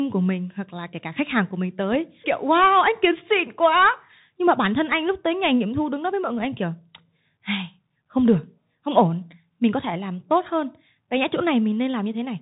của mình hoặc là kể cả khách hàng của mình tới kiểu wow anh kiến xịn quá nhưng mà bản thân anh lúc tới ngày nghiệm thu đứng đó với mọi người anh kiểu hey, không được không ổn mình có thể làm tốt hơn đánh nhã chỗ này mình nên làm như thế này